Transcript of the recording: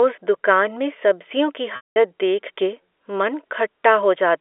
उस दुकान में सब्ज़ियों की हालत देख के मन खट्टा हो जाता